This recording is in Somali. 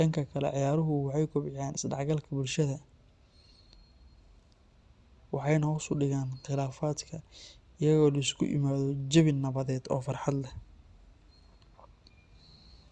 Dhanka kale, ciyaaruhu waxay kobciyaan isdhexgalka bulshada, waxayna hoos u dhigaan khilaafaadka iyadoo la isugu yimaado jawi nabadeed oo farxad leh.